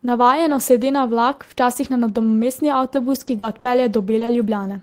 Navajeno sede na vlak, včasih na nadomestni avtobus, ki ga odpelje do bele Ljubljane.